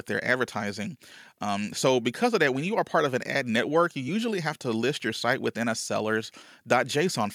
their advertising. Um, so, because of that, when you are part of an ad network, you usually have to list your site within a sellers.json